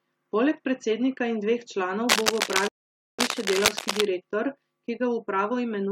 Poleg predsednika in dveh članov bo v upravi še delavski direktor, ki ga v upravo imenuje